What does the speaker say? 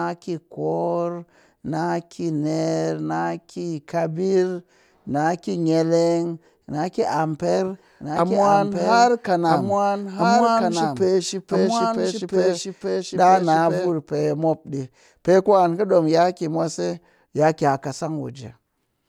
na ki kor, naki ner, naki kabwir, naki neleng, naki amper, a mwan har kanam, a mwan shi pe shi pe shi pe shi pe ɗa na ɓi mop ɗi pe ku an kɨ ɗom ya ki a kasan waje ɗi gi.